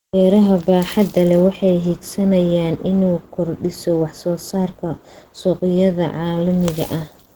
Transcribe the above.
Beeraha baaxadda leh waxay higsanaysaa inay kordhiso wax soo saarka suuqyada caalamiga ah.